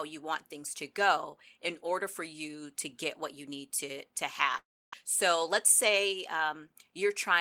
you want things to go in order for you to get what you need to to have so let's say um, you're trying